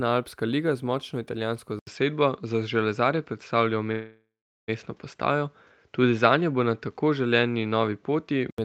alpska liga z močno italijansko zasedbo za železarje predstavlja vmesno postajo, tudi zanje bo na tako želeni novi poti